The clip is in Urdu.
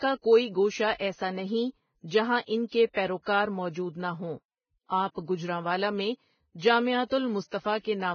کا کوئی گوشہ ایسا نہیں جہاں ان کے پیروکار موجود نہ ہوں آپ گوجرانوالہ میں جامعتہ المصطفٰی کے نام